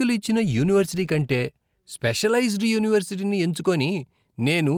ఇచ్చిన యూనివర్సిటీ కంటే స్పెషలైజ్ద్ యూనివర్సిటీని ఎంచుకొని నేను